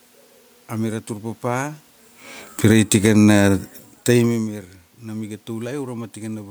amira tur papa pirai tikana, tai mamir. Nam iga taulai urama tikana